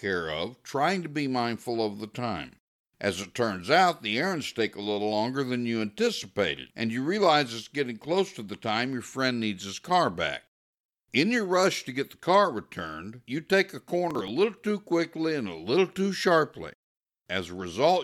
care of, trying to be mindful of the time. As it turns out, the errands take a little longer than you anticipated, and you realize it's getting close to the time your friend needs his car back. In your rush to get the car returned, you take a corner a little too quickly and a little too sharply. As a result,